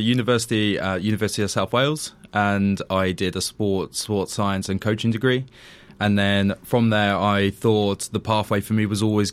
university uh, University of South Wales and I did a sports sports science and coaching degree. And then from there, I thought the pathway for me was always